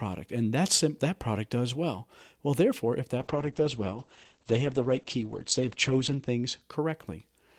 product and that's that product does well. Well, therefore, if that product does well, they have the right keywords. They have chosen things correctly.